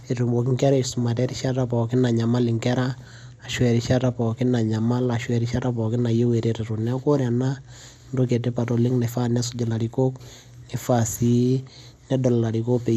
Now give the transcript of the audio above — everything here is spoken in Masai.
etumoki nkera aisumata erishata pookin nanyamal nkera ashu erishata pookin nayieu ereteto . Neeku ore ena entoki etipat oleng' nanare nesuj ilarikok nifaa sii nedol ilarikok